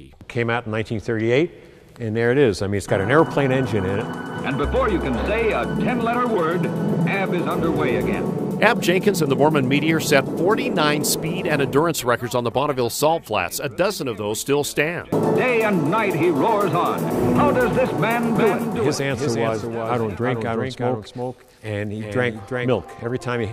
Came out in 1938, and there it is. I mean, it's got an airplane engine in it. And before you can say a 10-letter word, Ab is underway again. Ab Jenkins and the Mormon Meteor set 49 speed and endurance records on the Bonneville Salt Flats. A dozen of those still stand. Day and night he roars on. How does this man do it? His answer was, I don't drink, I don't smoke, and he drank milk. Every time he